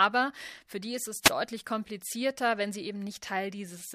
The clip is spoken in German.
Aber für die ist es deutlich komplizierter, wenn sie eben nicht Teil dieses